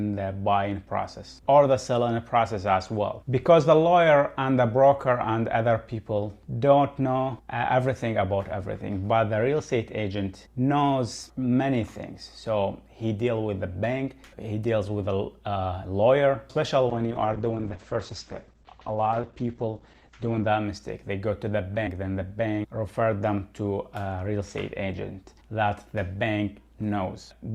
the buying process or the selling process as well because the lawyer and the broker and other people don't know uh, everything about everything but the real estate agent knows many things so he deals with the bank he deals with a uh, lawyer especially when you are doing the first step a lot of people doing that mistake they go to the bank then the bank referred them to a real estate agent that the bank knows.